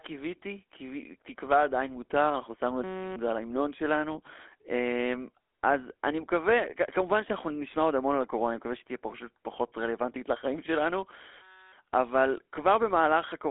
קיוויתי, קיו... תקווה עדיין מותר, אנחנו שמנו את זה על ההמנון שלנו. אמ, אז אני מקווה, כמובן שאנחנו נשמע עוד המון על הקורונה, אני מקווה שתהיה פשוט פחות רלוונטית לחיים שלנו, אבל כבר במהלך